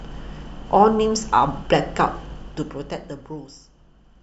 all names are blacked out to protect the bros